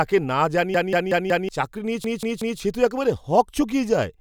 তাকে না জানিয়েই হায়দরাবাদে চাকরি নিয়েছিল সে তো একেবারে হকচকিয়ে যায়!